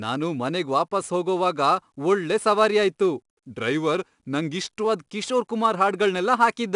ನಾನು ಮನೆಗ್ ವಾಪಾಸ್ ಹೋಗೋವಾಗ ಒಳ್ಳೆ ಸವಾರಿ ಆಯ್ತು. ಡ್ರೈವರ್ ನಂಗಿಷ್ಟ್ವಾದ್ ಕಿಶೋರ್ ಕುಮಾರ್ ಹಾಡ್ಗಳ್ನೆಲ್ಲ ಹಾಕಿದ್ದ.